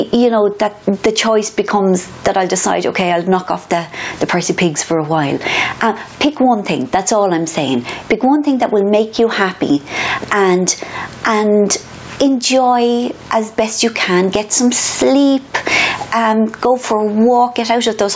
you know, that the choice becomes that I'll decide, okay, I'll knock off the, the Percy Pigs for a while. Uh, pick one thing, that's all I'm saying. Pick one thing that will make you happy and, and enjoy as best you can, get some sleep, um, go for a walk, get out of those